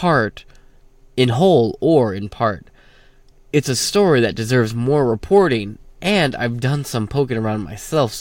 part, in whole, or in part. It's a story that deserves more reporting, and I've done some poking around myself,